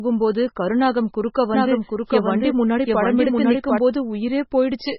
போகும்போது கருநாகம் குறுக்கு வந்து என் வண்டி முன்னாடி படம் எடுத்து நிக்கும் போது உயிரே போயிடுச்சு